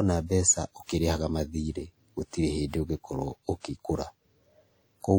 ũrona mbeca ũkĩrihaga mathirĩ gũtĩrĩ hindĩ ũngĩkorwo ũkĩkũra.